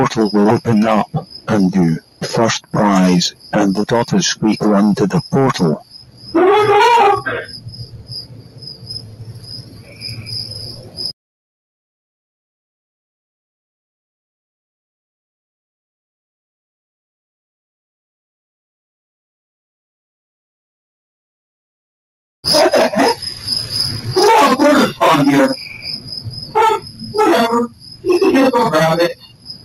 portal will open up, and you, first prize, and the daughters squeak run to the portal. What the heck? Come on, quarter spawn here. Whatever. You can just go grab it.